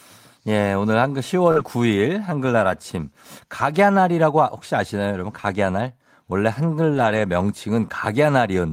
예, 오늘 한글 10월 9일 한글날 아침. 가갸날이라고 아, 혹시 아시나요, 여러분? 가갸날? 원래 한글날의 명칭은 가갸날이었는데